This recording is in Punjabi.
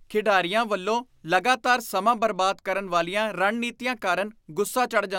ਖਿਡਾਰੀਆਂ ਵੱਲੋਂ ਲਗਾਤਾਰ ਸਮਾਂ ਬਰਬਾਦ ਕਰਨ ਵਾਲੀਆਂ ਰਣਨੀਤੀਆਂ ਕਾਰਨ ਗੁੱਸਾ ਚੜ੍ਹ